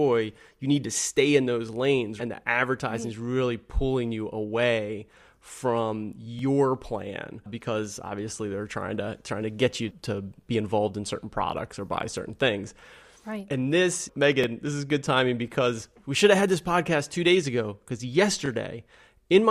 joy, you need to stay in those lanes, and the advertising is mm-hmm. really pulling you away from your plan because obviously they're trying to trying to get you to be involved in certain products or buy certain things. Right. And this, Megan, this is good timing because we should have had this podcast 2 days ago because yesterday in